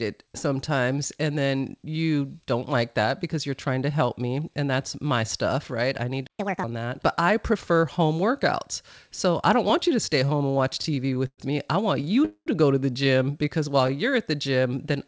sometimes, and then you don't like that because you're trying to help me, and that's my stuff, right? I need to work on that. But I prefer home workouts. So I don't want you to stay home and watch TV with me. I want you to go to the gym because while you're at the gym, then